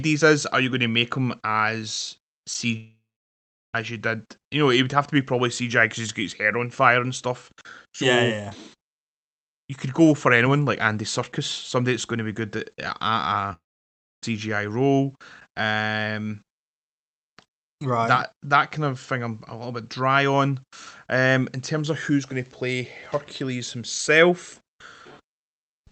Hades is, are you going to make him as CGI as you did? You know, he would have to be probably CGI because he's got his hair on fire and stuff. So yeah, yeah. You could go for anyone like Andy Serkis, somebody that's going to be good at a, a, CGI role. Um, right. That that kind of thing I'm a little bit dry on. Um, in terms of who's going to play Hercules himself,